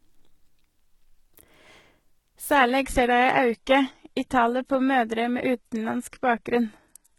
Særleg ser dei ei auke i talet på mødrer med utanlandsk bakgrunn.